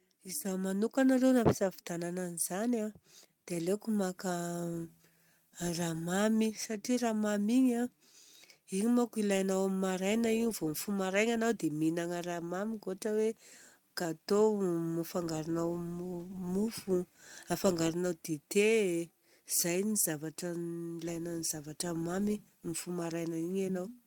izaho manokana aloha raha ampisafidianana an'izany a dia aleoko maka raha mamy satria raha mamy igny a, igny manko ilainao amin'ny maraina igny. Vao mifoha maraina anao dia mihinagna raha mamy ohatra hoe gateau afangaronao mofo, afangaronao dite, izay zavatra, ilaina ny zavatra mamy mifoha maraina igny anao.